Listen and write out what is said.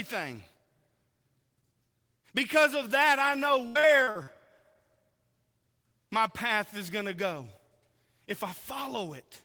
everything. Because of that, I know where my path is going to go if I follow it.